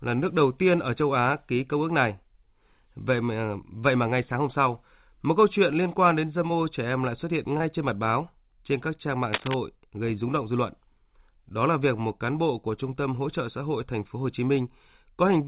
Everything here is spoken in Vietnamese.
là nước đầu tiên ở châu Á ký công ước này. Vậy mà, vậy mà ngay sáng hôm sau, một câu chuyện liên quan đến dâm ô trẻ em lại xuất hiện ngay trên mặt báo, trên các trang mạng xã hội gây rúng động dư luận. Đó là việc một cán bộ của Trung tâm hỗ trợ xã hội thành phố Hồ Chí Minh có hành